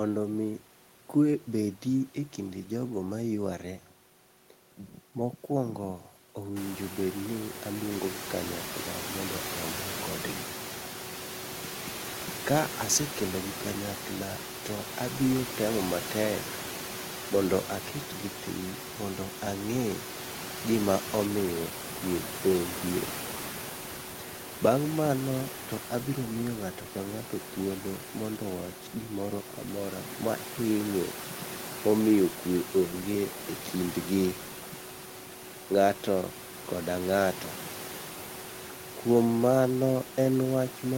Mondo mi kwe obedi ekind jogo mayuare, mokuongo owinjo bedni aluongo gi kanyakla mondo awuo kodgi. Ka asekelogi kanyakla to abiro temo matek mondo aketgi piny, mondo ang'e gima omiyo kwe onge. Bang' mano to abiro miyo ng'ato ka ng'ato thuolo mondo owach gimoro amora mahinye momiyo kwe onge ekindgi, ng'ato koda ng'ato. Kuom mano, en wach ma